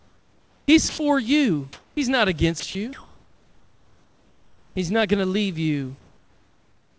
He's for you, He's not against you. He's not going to leave you